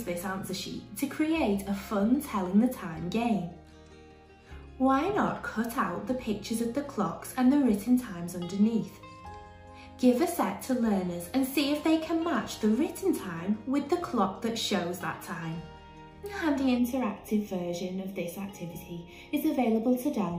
this answer sheet to create a fun telling the time game. Why not cut out the pictures of the clocks and the written times underneath? Give a set to learners and see if they can match the written time with the clock that shows that time. And the interactive version of this activity is available to download